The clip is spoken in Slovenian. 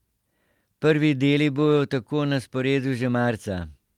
Prvi deli bodo tako na sporedu že marca.